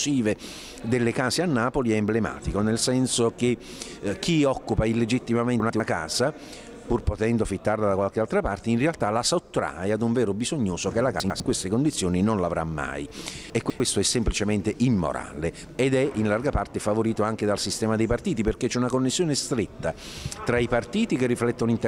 abusive delle case a Napoli è emblematico, nel senso che eh, chi occupa illegittimamente una casa pur potendo fittarla da qualche altra parte, in realtà la sottrae ad un vero bisognoso che la casa in queste condizioni non l'avrà mai. E questo è semplicemente immorale ed è in larga parte favorito anche dal sistema dei partiti perché c'è una connessione stretta tra i partiti che riflettono